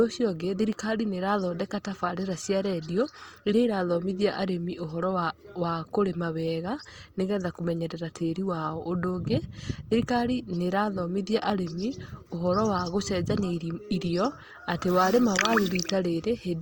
ũcio ũngĩ, thirikari nĩĩrathodeka tabarĩra cia radio iria irathomithia arĩmi ũhoro wa wa kũrĩma wega nĩgetha kũmenyerera tĩĩri wao. Ũndũ ũngĩ, thirikari nĩĩrathomithia arĩmi ũhoro wa gũcenjania irim irio, atĩ warĩma waru rita rĩrĩ hĩndĩ